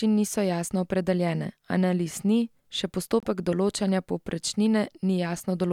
niso jasno opredeljene, analiz ni, še postopek določanja povprečnine ni jasno